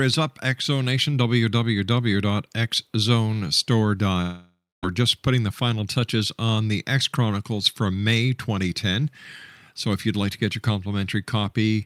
is up, Nation. www.xzonestore.com, we're just putting the final touches on the X Chronicles from May 2010. So if you'd like to get your complimentary copy